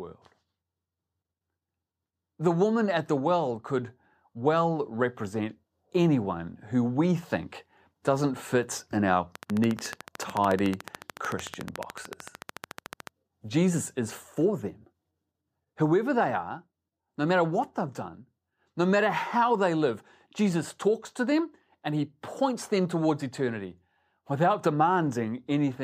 world. The woman at the well could well represent anyone who we think doesn't fit in our neat, tidy Christian boxes. Jesus is for them. Whoever they are, no matter what they've done, no matter how they live, Jesus talks to them and he points them towards eternity without demanding anything